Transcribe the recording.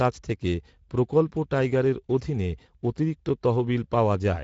কাছ থেকে, প্রকল্প টাইগারের অধীনে অতিরিক্ত তহবিল পাওয়া যায়।